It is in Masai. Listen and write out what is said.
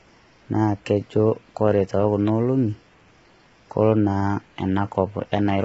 naa kejo ore too kuna olong'oni, kore anaa ena kop eNairobi,